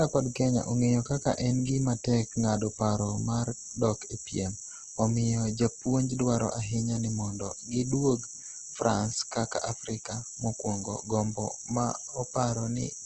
kod Kenya ong'eyo kaka en gima tek ng'ado paro mar dok e piem, omiyo, japuonj dwaro ahinya ni mondo giduog France kaka Afrika mokwongo, gombo ma oparo ni